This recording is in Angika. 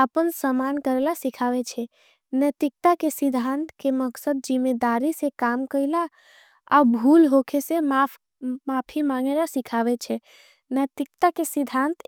आपन समान। करेला सिखावेचे नयतिक्ता के सिधान्त के मकसद जीमेदारी। से काम करेला आउ भूल होगेसे माफी माँगेला सिखावेचे। नयतिक्ता के सिधान्त